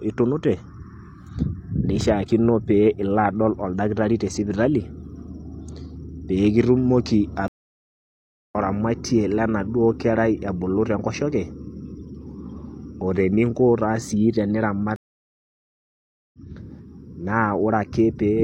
itunute, neishaakino pee ilo adol oldakitari te sipitali, pee kitumoki oramatie le enaduo kerai naabulu tenkoshoke, o teninko sii teniramat Naa ore ake pee